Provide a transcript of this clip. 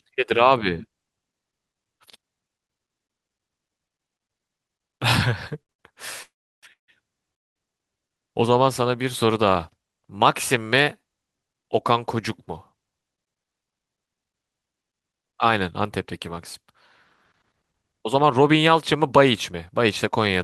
Trezeguet'tir abi. O zaman sana bir soru daha. Maxim mi, Okan Kocuk mu? Aynen, Antep'teki Maxim. O zaman Robin Yalçın mı, Bayiç mi? Bayiç de